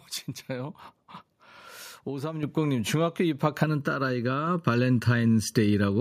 진짜요? 5360님, 중학교 입학하는 딸아이가 발렌타인스데이라고